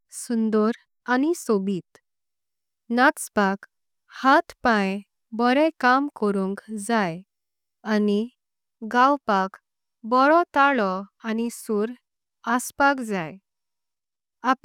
सुंदर आनी सोबीत। नाचपाक हात पाय बरे काम करुंक जाय आनी गावपाक। बरो तालो आनी सुर असपाक जाय